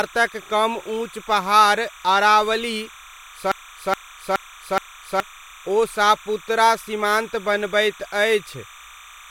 भारतक कम ऊँच पहाड़ अरावली, ओ सापुतरा सीमान्त बनबैत अछि।